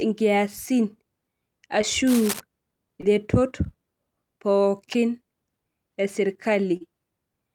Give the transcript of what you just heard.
nkiasin ashu iretoton pookin esirkali